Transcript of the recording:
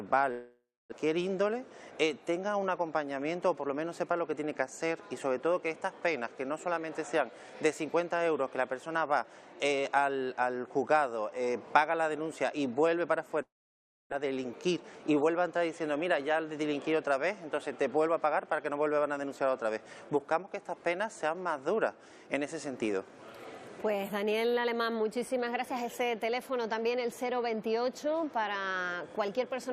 verbal cualquier índole, eh, tenga un acompañamiento o por lo menos sepa lo que tiene que hacer y sobre todo que estas penas, que no solamente sean de 50 euros, que la persona va eh, al, juzgado, eh, paga la denuncia y vuelve para afuera, a delinquir y vuelve a entrar diciendo, mira, ya delinquir otra vez, entonces te vuelvo a pagar para que no vuelvan a denunciar otra vez. Buscamos que estas penas sean más duras en ese sentido. Pues Daniel Alemán, muchísimas gracias. Ese teléfono también, el 028, para cualquier persona